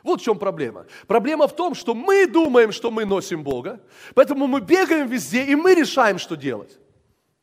Вот в чем проблема. Проблема в том, что мы думаем, что мы носим Бога, поэтому мы бегаем везде, и мы решаем, что делать.